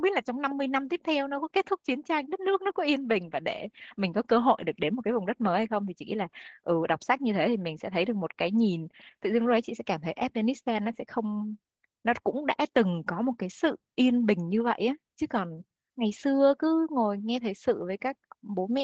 biết là trong 50 năm tiếp theo nó có kết thúc chiến tranh đất nước nó có yên bình và để mình có cơ hội được đến một cái vùng đất mới hay không thì chị nghĩ là ừ đọc sách như thế thì mình sẽ thấy được một cái nhìn tự dưng rồi chị sẽ cảm thấy Afghanistan nó sẽ không nó cũng đã từng có một cái sự yên bình như vậy á chứ còn ngày xưa cứ ngồi nghe thời sự với các bố mẹ